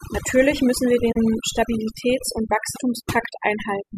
Natürlich müssen wir den Stabilitätsund Wachstumspakt einhalten.